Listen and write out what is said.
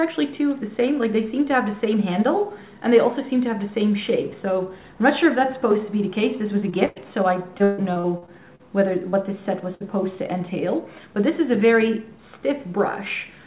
actually two of the same like they seem to have the same handle and they also seem to have the same shape so I'm not sure if that's supposed to be the case this was a gift so I don't know whether what this set was supposed to entail. But this is a very stiff brush,